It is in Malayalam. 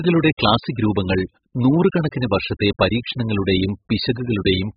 ക്ലാസിക് രൂപങ്ങൾ നൂറുകണക്കിന് വർഷത്തെ പരീക്ഷണങ്ങളുടെയും പിശകുകളുടെയും